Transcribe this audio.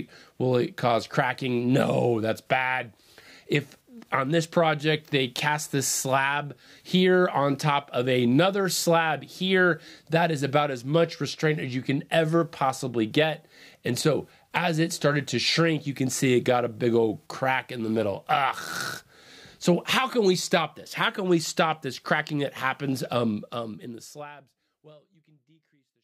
will it cause cracking? No, that's bad if on this project they cast this slab here on top of another slab here that is about as much restraint as you can ever possibly get and so as it started to shrink you can see it got a big old crack in the middle ugh so how can we stop this? How can we stop this cracking that happens um, um, in the slabs? Well, you can decrease the